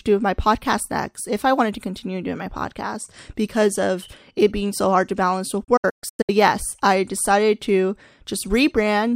do with my podcast next, if I wanted to continue doing my podcast because of it being so hard to balance with work. So, yes, I decided to just rebrand,